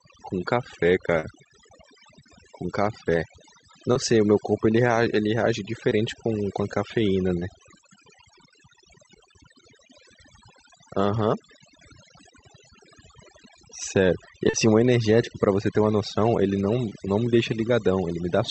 Com café, cara. Com café. Não sei, o meu corpo ele reage, ele reage diferente com, com a cafeína, né? Aham. Sério. E assim, o energético, pra você ter uma noção, ele não, não me deixa ligadão, ele me dá